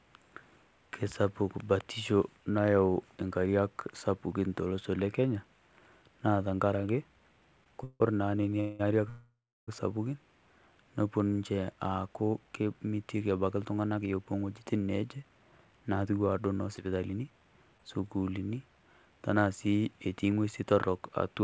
Kesapuk batisho nayau engariak sapukin tolosho lekenya naa tengaraki ore naa Nena ariak sapukin nepuo ninche aaku kemitiki iltung'anak epuo ewuejitin naaje natiu enaa sipitalini, sukuuluni tenaa sii etii eng'usi torrok atwa.